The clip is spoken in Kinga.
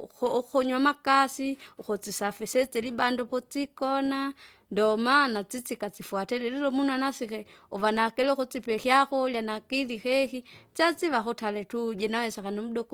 uku- ukunyumakasi ukusisafisisya ilibanda ukutsikona, ndomaana tsisi kasifutile lile umuno nasike, uva nakilo ukusipe ikyakurya nikiri ihehi, isyaviva kutali tuje naise kana umuda